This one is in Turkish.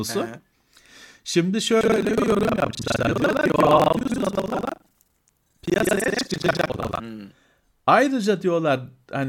konusu. Şimdi şöyle bir yorum yapmışlar. Diyorlar ki o 600 watt olan piyasaya çıkacak olan. Hmm. Ayrıca diyorlar hani